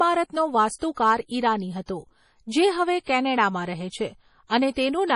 ઈમારતનો વાસ્તુકાર ઈરાની હતો, જે હવે કેનેડામાં રહે છે, અને તેનું